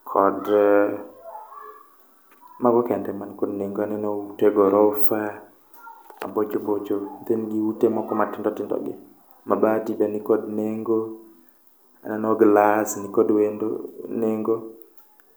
kod Mago kende ema nikod nengo, aneno ute gorofa mabocho bocho, then gi ute moko matindo tindo gi. Mabati be nikod nengo, aneno glas nikod nengo nikod nengo.